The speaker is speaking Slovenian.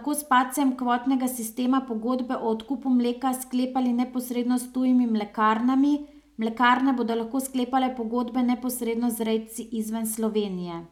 lahko s padcem kvotnega sistema pogodbe o odkupu mleka sklepali neposredno s tujimi mlekarnami, mlekarne bodo lahko sklepale pogodbe neposredno z rejci izven Slovenije.